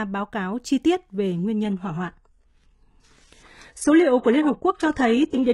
báo cáo chi tiết về nguyên nhân hỏa hoạn. Số liệu của Liên Hợp Quốc cho thấy tính đến